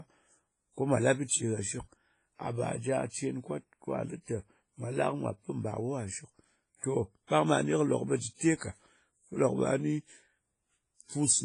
ko mwà la bɨ ce gha shɨk. A bà ja, cen kwat, kwa lɨ te mwa la ko mwa pɨ mbàwo gha shɨk, to, ɓang ɓa ni kɨ lok ɓe jɨ te ka. Kɨ lok ɓe ni pus